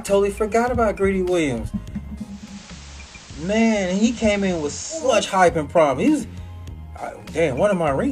totally forgot about Greedy Williams. Man, he came in with so much hype and promise. He was, I, damn, one of my ring